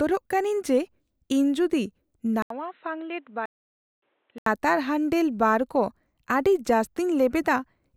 ᱵᱚᱛᱚᱨᱚᱜ ᱠᱟᱹᱱᱟᱹᱧ ᱡᱮ ᱤᱧ ᱡᱩᱫᱤ ᱱᱟᱣᱟᱼᱯᱷᱟᱝᱞᱮᱰ ᱵᱟᱭᱤᱠ ᱞᱟᱛᱟᱨ ᱦᱟᱱᱰᱮᱞ ᱵᱟᱨ ᱠᱚ ᱟᱹᱰᱤ ᱡᱟᱹᱥᱛᱤᱧ ᱞᱮᱣᱮᱫᱟ